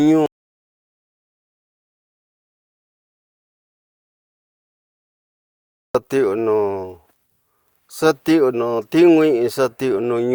ñu ti ñuñi tinu, xa ti ñu